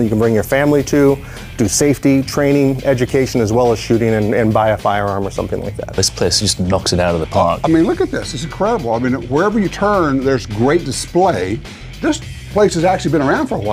that you can bring your family to, do safety, training, education, as well as shooting and, and buy a firearm or something like that. This place just knocks it out of the park. I mean, look at this. It's incredible. I mean, wherever you turn, there's great display. Just place has actually been around for a